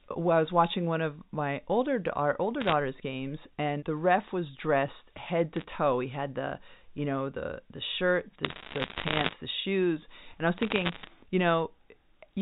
well, I was watching one of my older our older daughter's games, and the ref was dressed head to toe. He had the you know the the shirt, the the pants, the shoes, and I was thinking, you know, you